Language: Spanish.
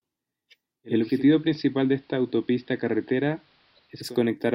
El objetivo principal de esta autopista-carretera es conectar